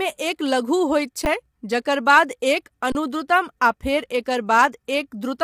एक लघु होइत छै, जकर बाद एक अनुद्रुतम आ फेर एकर बाद एक द्रुतम